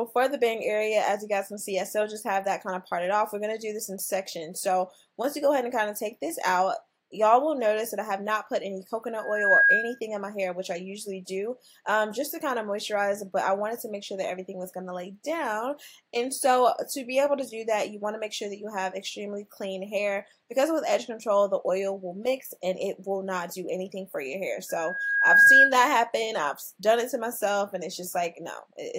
for the bang area, as you guys can see, I still just have that kind of parted off. We're going to do this in sections. So once you go ahead and kind of take this out, y'all will notice that I have not put any coconut oil or anything in my hair, which I usually do, um, just to kind of moisturize, but I wanted to make sure that everything was going to lay down. And so to be able to do that, you want to make sure that you have extremely clean hair because with edge control, the oil will mix and it will not do anything for your hair. So I've seen that happen. I've done it to myself and it's just like, no, it's